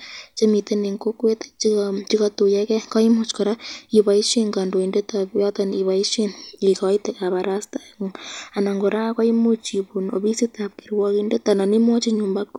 chemiten eng kokwet chekatuyoken koimuch koraa iboishen kandoindetab yoton ,ikoite kabarastaet anan koraa koimuch ibun ofisitab kirwokindet anan ko nyumba